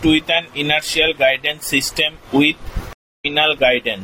with an inertial guidance system with terminal guidance.